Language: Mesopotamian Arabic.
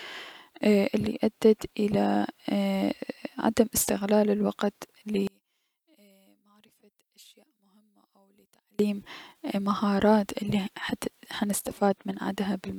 الي ادت اي- الى اى- عدم استغلال الوقت لمعرفة اشياء مهمة اي- او لتعليم مهارات حت حنستفاد من عدها